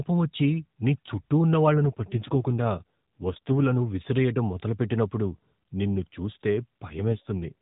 కోపం వచ్చి, నీ చుట్టూ ఉన్న వాళ్ళను పట్టించుకోకుండా వస్తువులను విసిరేయడం మొదలుపెట్టినప్పుడు నిన్ను చూస్తే భయమేస్తుంది.